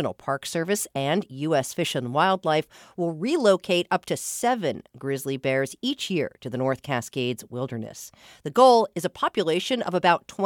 Park Service and U.S. Fish and Wildlife will relocate up to seven grizzly bears each year to the North Cascades Wilderness. The goal is a population of about